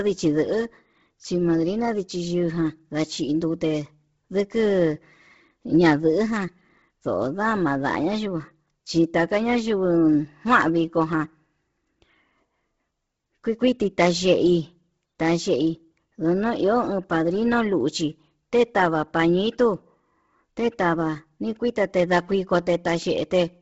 ndichi duu chí madrina ndichi yuján dachin ndute ndukuu ñanduján no'o dama'a ñana yuu chitaakaña yuun njuan viko ján ku kuii yita yei, ndayei ndono iho padrino luchii tetava pañito tetava nikuita tedakui ko'o teta yete